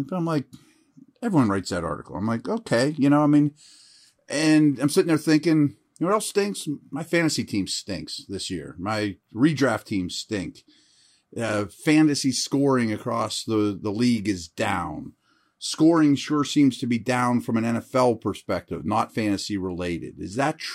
I'm like, everyone writes that article. I'm like, okay, you know, I mean, and I'm sitting there thinking, you know what else stinks? My fantasy team stinks this year. My redraft team stink. Uh, fantasy scoring across the, the league is down. Scoring sure seems to be down from an NFL perspective, not fantasy related. Is that